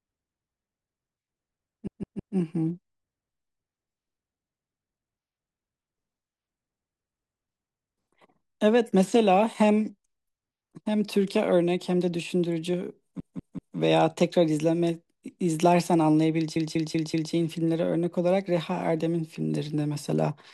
hı hı. Evet mesela hem Hem Türkiye örnek hem de düşündürücü veya tekrar izleme izlersen anlayabileceğin filmlere örnek olarak Reha Erdem'in filmlerinde mesela